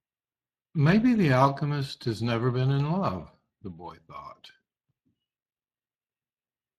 Maybe the alchemist has never been in love, the boy thought.